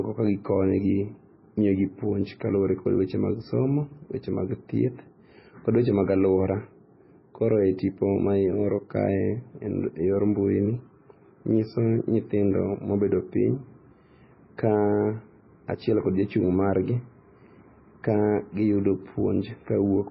ka gikonyogi miyogi puonj kaluore kod weche mag somo weche mag thieth kod weche mag aluora. Koro e tipo ma ioro kae e yor mbuini nyiso nyithindo mobedo piny ka achiel kod jachung' margi ka giyudo puonj ka wuok